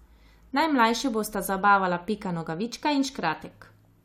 Najmlajše bosta zabavala Pika Nogavička in Škratek.